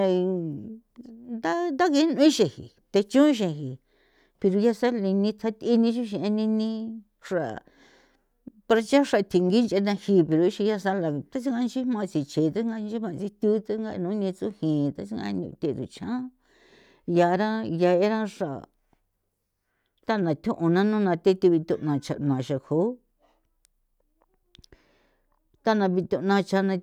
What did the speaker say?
ntha ge nui xi ji thechu xe ji pero ya sale nitja thi ni ixi xe ni ni xra para cha xra tjingi nchena gi pero ixi ya sala thu nexe gaxi jma tsi chi thena nchi jma tsi thu thunga nu nthe suji tha tsue'a nuthe rucha ya ra xra thana tju'u na nuna thi thi bithuna chana nua jo thana bithuna chana